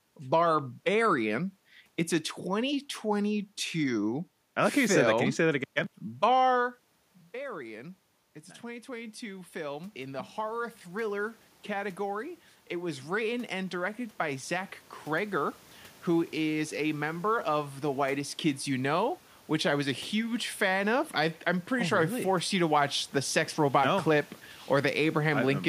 Barbarian. It's a 2022. I like how you said that. Can you say that again? Barbarian. It's a 2022 film in the horror thriller category. It was written and directed by Zach Cregger, who is a member of The Whitest Kids You Know, which I was a huge fan of. I, am pretty oh, sure really? I forced you to watch the Sex Robot no. clip or the Abraham I um, Lincoln